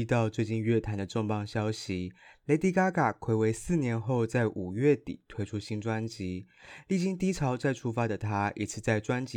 到最近乐坛的重磅消息，Lady Gaga 暌违四年后在五月底推出新专辑。历经低潮再出发的她，一次在专辑